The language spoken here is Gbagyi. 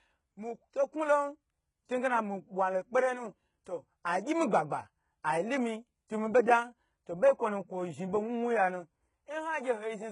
mito knu lon ntunge na mi bwa hon lo kperenu to agyi mi gba gba ayi lumi tumi beda beyi kwo nu kwo zhni bo wu wuyi ya nu nha gye ho zhni